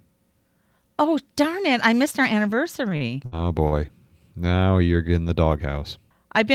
Oh, darn it. I missed our anniversary. Oh, boy. Now you're in the doghouse. I've been